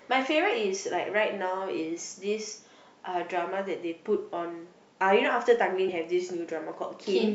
my favourite is like right now is this uh drama that they put on ah you know after Tanglin have this new drama called Kin